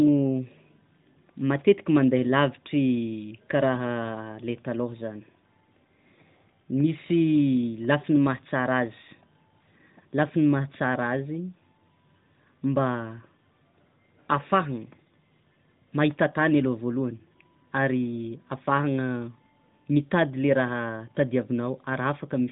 ologno matetiky mande lavitry karaha le taloha zany, misy lafiny mahatsara azy, lafiny mahatsara azy, mba afahana mahita tany aloh voalohany ary afahana mitady le raha tadiavinao ary afaka